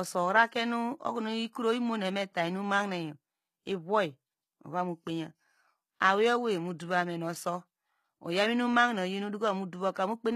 uso ohivake nu okonu ikroimu nu eva mutamumahine yor ivor, ovamu kpeya awei owe mudou amin uso, uta kamane